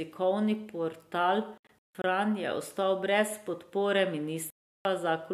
jezikovni portal Fran je ostal brez podpore ministrstva za